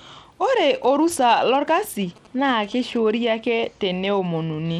Ore orusa lolkasi naa keishoori ake teneomonuni.